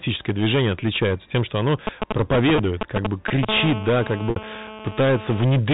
евангелистическое движение отличается? Тем, что оно проповедует, как бы кричит, да, как бы пытается